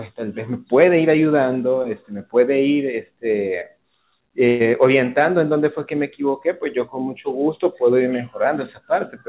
pues tal vez me puede ir ayudando, este, me puede ir este, eh, orientando en dónde fue que me equivoqué, pues yo con mucho gusto puedo ir mejorando esa parte,